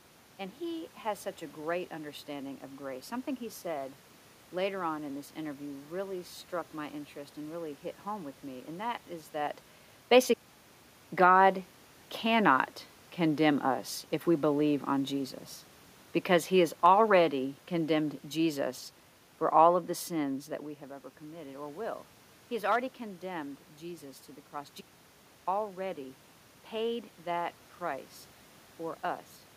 And he has such a great understanding of grace. Something he said later on in this interview really struck my interest and really hit home with me. And that is that basically, God cannot condemn us if we believe on Jesus because he has already condemned Jesus for all of the sins that we have ever committed or will. He has already condemned Jesus to the cross. already paid that price for us.